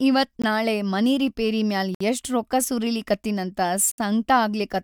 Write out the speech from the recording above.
ಇವತ್‌ ನಾಳೆ ಮನಿ ರಿಪೇರಿ ಮ್ಯಾಲ್ ಎಷ್ಟ್‌ ರೊಕ್ಕಾ ಸುರೀಲಿಕತ್ತಿನಂತ ಸಂಕ್ಟ ಆಗ್ಲಿಕತ್ತದ.